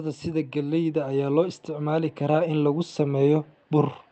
sida galleyda ayaa loo isticmaali karaa in lagu sameeyo bur.